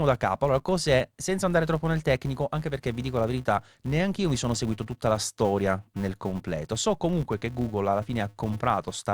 da capo. Allora, cos'è? Senza andare troppo nel tecnico, anche perché vi dico la verità, neanche io mi sono seguito tutta la storia nel completo. So comunque che Google alla fine ha comprato sta